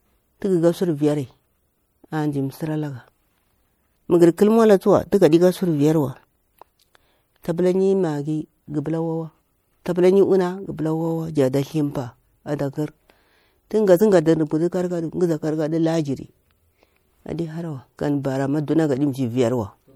to gaka sur yiyari azi msira laga mu ghar kal maula tsuwa mu ga ɗake sur viyawa tapula ni magi gah pula wawa ta pula hi una gah pula wawa jira thi pa ata ƙar tun gasi ghata da rubutusir karkaɗu ghazi karkaɗu lajiri adi harawa gan bara amma dunaga adi mzi viyarwa